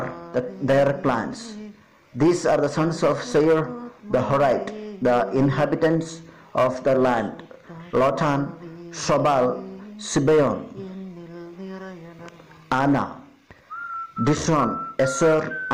the, their clans. These are the sons of Seir, the Horite, the inhabitants of the land, Lotan, Shobal, Sibeon, Anna Dishon, Ezer